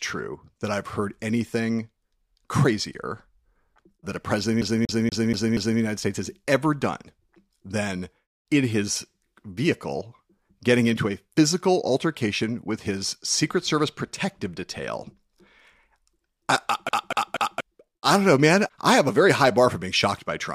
true, that I've heard anything crazier that a president of the United States has ever done than in his vehicle getting into a physical altercation with his Secret Service protective detail. I, I I don't know, man. I have a very high bar for being shocked by Trump